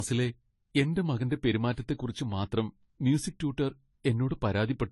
ക്ലാസിലെ എന്റെ മകന്റെ പെരുമാറ്റത്തെക്കുറിച്ച് മാത്രം മ്യൂസിക് ട്യൂട്ടർ എന്നോട് പരാതിപ്പെട്ടപ്പോൾ